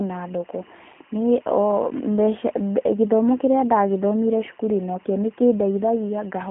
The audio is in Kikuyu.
kĩna thoko. Nĩ mbeca, gĩthomo kĩrĩa ndagĩthomire cukuru nakĩo no kĩndeithagia ngahota